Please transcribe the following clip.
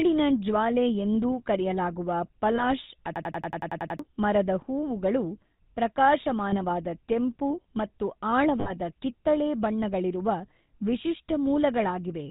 ಕಾಡಿನ ಜ್ವಾಲೆ ಎಂದೂ ಕರೆಯಲಾಗುವ ಪಲಾಶ್ ಮರದ ಹೂವುಗಳು ಪ್ರಕಾಶಮಾನವಾದ ಕೆಂಪು ಮತ್ತು ಆಳವಾದ ಕಿತ್ತಳೆ ಬಣ್ಣಗಳಿರುವ ವಿಶಿಷ್ಟ ಮೂಲಗಳಾಗಿವೆ.